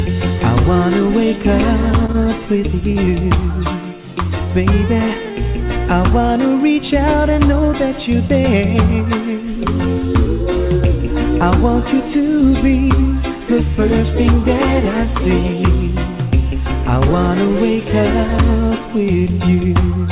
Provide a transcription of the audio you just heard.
I wanna wake up with you, baby. I wanna reach out and know that you're there. I want you to be the first thing that I see I wanna wake up with you